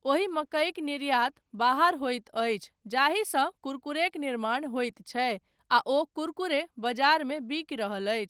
ओहि मकइक निर्यात बाहर होइत अछि जाहिसँ कुरकुरेक निर्माण होइत छै आ ओ कुरकुरे बजारमे बिकि रहल